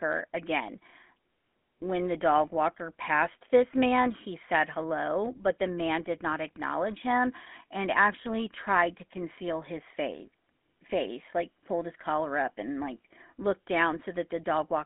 walker again when the dog walker passed this man he said hello but the man did not acknowledge him and actually tried to conceal his face face, like pulled his collar up and like looked down so that the dog